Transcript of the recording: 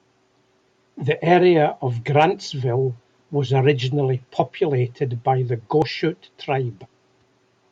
The area of Grantsville was originally populated by the Goshute tribe.